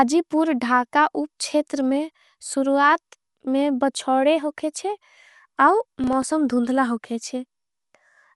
गाजीपूर धाका उपछेतर में सुरुआत में। बच्छोड़े हो खैचे और मौसम धूंधला हो खैचे